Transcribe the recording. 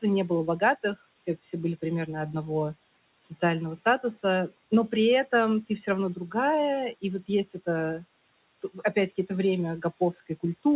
Не было богатых, все, все были примерно одного социального статуса, но при этом ты все равно другая, и вот есть это опять-таки это время гоповской